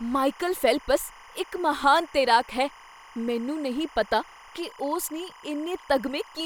Michael Phelps ਇੱਕ ਮਹਾਨ ਤੈਰਾਕ ਹੈ। ਮੈਨੂੰ ਨਹੀਂ ਪਤਾ ਕੀ ਉਸ ਨੇ ਇੰਨੇ ਤਗਮੇ ਕਿਵੇਂ